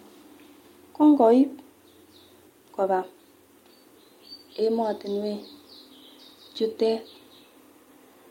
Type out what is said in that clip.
ko ngoib koba emotinwek chutet